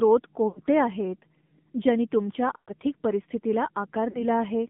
स्त्रोत कोणते आहेत, ज्यांनी तुमच्या आर्थिक परिस्थितीला आकार दिला आहे?